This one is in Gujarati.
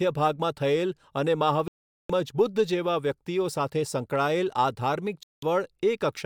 મધ્યભાગમાં થયેલ અને મહાવીર તેમજ બુધ્ધ જેવા વ્યકિતઓ સાથે સંકળાયેલ આ ધાર્મિક ચળવળ એ